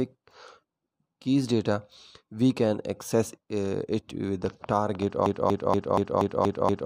keys data we can access uh, it with the target